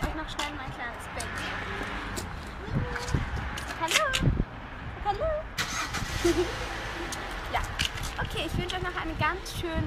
euch noch schnell mein kleines Bild. Hallo. Hallo. ja. Okay, ich wünsche euch noch einen ganz schönen